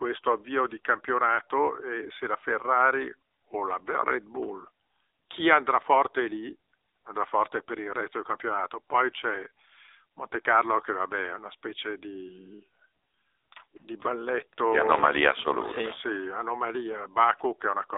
questo avvio di campionato e se la Ferrari o la Red Bull, chi andrà forte lì, andrà forte per il resto del campionato. Poi c'è Monte Carlo che vabbè è una specie di di balletto. Di anomalia assoluta. Sì. sì, anomalia Baku, che è una